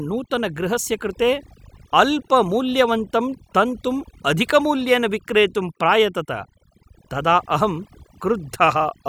नूतनगृहस्य कृते अल्पमूल्यवन्तं तन्तुं अधिकमूल्येन विक्रेतुं प्रायतत तदा अहं क्रुद्धः